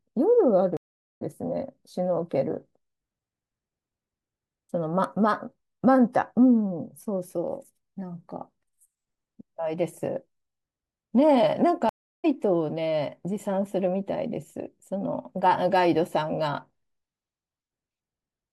夜あるですね。シュノーケル。その、ま、ま、マンタ。うん、そうそう。なんか、あれです。ねえ、なんか、イトをね、持参するみたいです。その、ガ、ガイドさんが。